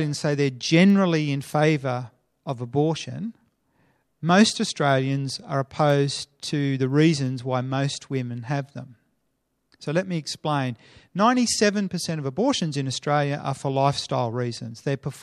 say they're generally in favour of abortion, most Australians are opposed to the reasons why most women have them. So let me explain. 97% of abortions in Australia are for lifestyle reasons. They're performed